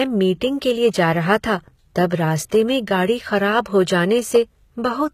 meeting के लिए जा रहा था तब रास्ते में गाड़ी खराब हो जाने से बहुत